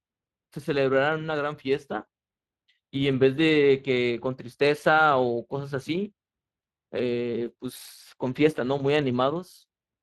se celebrara en una gran fiesta y en vez de que con tristeza o cosas así, eh, pues, con fiesta, ¿no? Muy animados